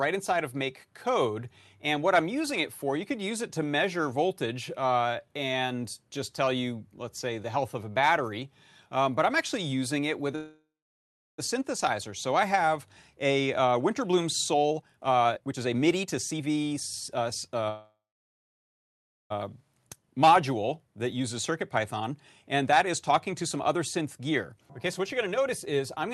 right inside of Make Code. And what I'm using it for, you could use it to measure voltage uh, and just tell you, let's say, the health of a battery. Um, but I'm actually using it with a synthesizer. So I have a uh, Winterbloom Sol, uh, which is a MIDI to CV module that uses CircuitPython, and that is talking to some other synth gear. Okay, so what you're gonna notice is I'm